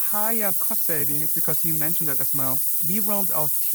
higher cost savings, because you mentioned that as well, we rolled out